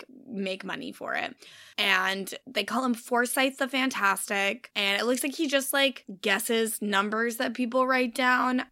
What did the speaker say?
make money for it and they call him Forsyth the Fantastic. And it looks like he just like guesses numbers that people write down.